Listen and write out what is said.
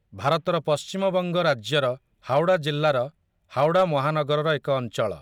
ଭାରତର ପଶ୍ଚିମବଙ୍ଗ ରାଜ୍ୟର ହାୱଡ଼ା ଜିଲ୍ଲାର ହାୱଡ଼ା ମହାନଗରର ଏକ ଅଞ୍ଚଳ ।